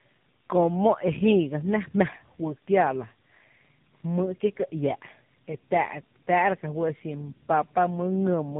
Köö mó e jïï gá jnⱥ fyy kiaa la, jmýý’ kié’ kuⱥ iⱥⱥ’ e re tⱥⱥ’ rá ka fý e xin mý pápa, mý ngý